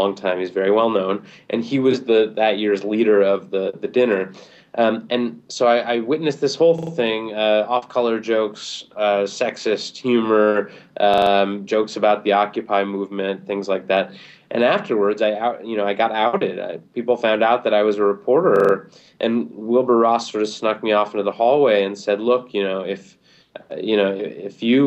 long time. He's very well known, and he was the that year's leader of the the dinner. Um, and so I, I, witnessed this whole thing uh, off color jokes, uh, sexist humor, um, jokes about the Occupy movement, things like that. And afterwards, I out, you know I got outed. I, people found out that I was a reporter, and Wilbur Ross sort of snuck me off into the hallway and said, "Look, you know if uh, you know if you